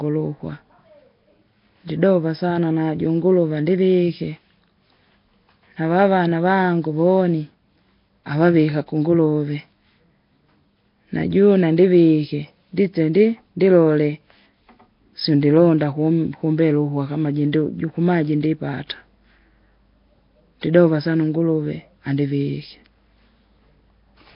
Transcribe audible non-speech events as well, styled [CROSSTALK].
[NOISE] ndidova sana najunguruva ndivike, navavana vangu voni, avavika kunguluve. Najuna ndivike, ndise ndi- ndilole, [NOISE] syundilonda kum- kumbelo ukwa kama jindo jukuma jindipata. Ndidova sana unguluve andivike.